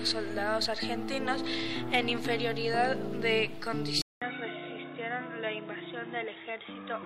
soldados argentinos en inferioridad de condiciones resistieron la invasión del ejército